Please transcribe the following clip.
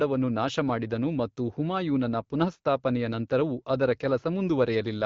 ಕಟ್ಟಡವನ್ನು ನಾಶಮಾಡಿದನು ಮತ್ತು ಹುಮಾಯೂನನ ಪುನಃಸ್ಥಾಪನೆಯ ನಂತರವೂ ಅದರ ಕೆಲಸ ಮುಂದುವರೆಯಲಿಲ್ಲ.